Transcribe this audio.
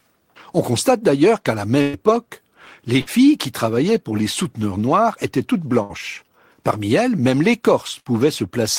On constate d'ailleurs qu'à la même époque, les filles qui travaillaient pour les souteneurs noirs étaient toutes blanches, Parmi elles, même les Corses pouvaient se placer